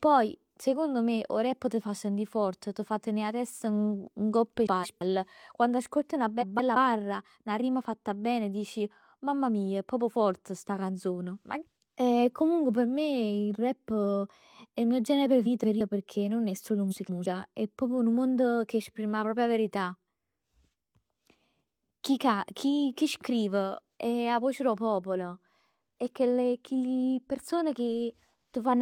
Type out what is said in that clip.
poi secondo me 'o rap t' fa sentì forte, t' fa tenè 'a testa ngopp 'e spalle. Quann ascolti 'na bella barra, 'na rima fatta bene dici mamma mij è proprio forte sta canzon. E comunque p' me il rap è il mio genere preferito pecchè nun è solo musica. È proprio nu mondo che esprime la propria verità. Chi cant, chi chi scriv è 'a voce d' 'o popolo. E chell e chi 'e persone che ti fanno